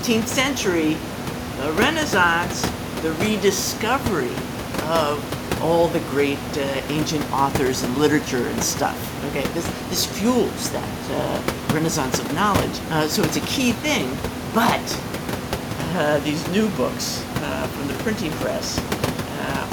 15th century, the Renaissance, the rediscovery of all the great uh, ancient authors and literature and stuff. Okay, this this fuels that uh, renaissance of knowledge. Uh, so it's a key thing, but uh, these new books uh, from the printing press hmm. uh,